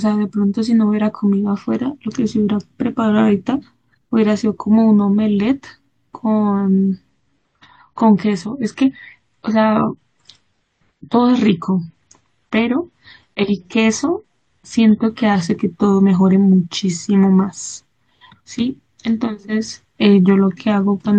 sea, de pronto si no hubiera comido afuera, lo que se hubiera preparado ahorita hubiera sido como un omelette con, con queso. Es que, o sea, todo es rico, pero el queso siento que hace que todo mejore muchísimo más, ¿sí? Entonces, eh, yo lo que hago cuando